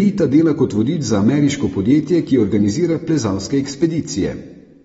Rita dela kot vodič za ameriško podjetje, ki organizira plezalske ekspedicije.